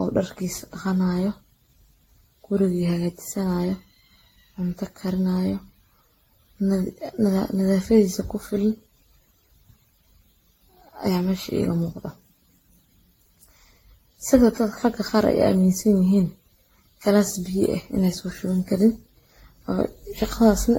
oo dharka dhaqanaayo, gurigii hagaajisanaayo, cunta karnaa iyo nadiif, nadaafada ku filan. Ayaa meeshi gaab ahaan ah. Sadad taas rag gaar ah ayaa miisan yihiin kalaas biyi ah inay soo sheegan karin oo shaqadaasna